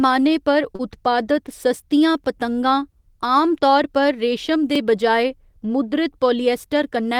पैमाने पर उत्पादत सस्तियां पतंगां आमतौर पर रेशम दे बजाए मुद्रित पालिएस्टर कन्नै